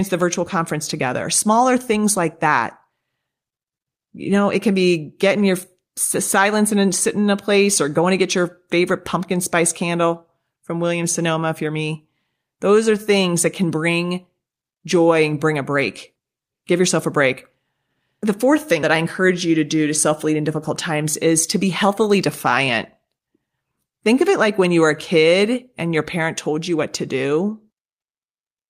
the virtual conference together. Smaller things like that. You know, it can be getting your silence and sitting in a place or going to get your favorite pumpkin spice candle from Williams Sonoma if you're me. Those are things that can bring joy and bring a break Give yourself a break. The fourth thing that I encourage you to do to self lead in difficult times is to be healthily defiant. Think of it like when you were a kid and your parent told you what to do.